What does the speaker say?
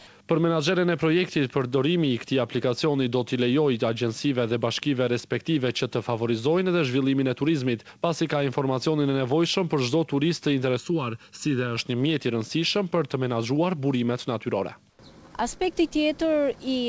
Për menagjerën e projektit për dorimi i këti aplikacioni do t'i lejojt agjensive dhe bashkive respektive që të favorizojnë edhe zhvillimin e turizmit, pasi ka informacionin e nevojshëm për zdo turist të interesuar, si dhe është një mjeti rënsishëm për të menagjuar burimet natyrore. Aspekti tjetër i